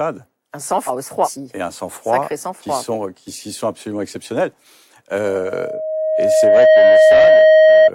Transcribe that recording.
Un sang-froid aussi. Et un sang-froid. Sang qui, sont, euh, qui, sont absolument exceptionnels. Euh, et c'est vrai que le Mossad euh,